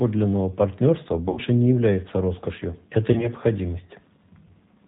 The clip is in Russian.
подлинного партнерства больше не является роскошью; это необходимость.